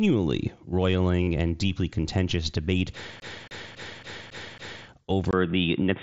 continually roiling and deeply contentious debate over the Netanyahu government's proposals to